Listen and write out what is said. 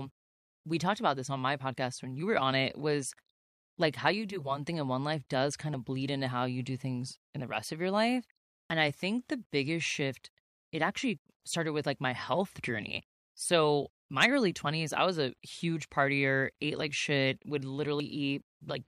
we talked about this on my podcast when you were on it was like how you do one thing in one life does kind of bleed into how you do things in the rest of your life and I think the biggest shift, it actually started with like my health journey. So, my early 20s, I was a huge partier, ate like shit, would literally eat like